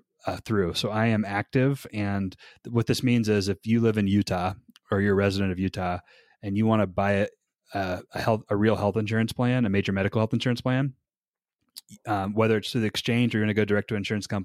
uh, through. So I am active. And th- what this means is if you live in Utah or you're a resident of Utah and you want to buy a, uh, a, health, a real health insurance plan, a major medical health insurance plan, um, whether it's through the exchange or you're going to go direct to insurance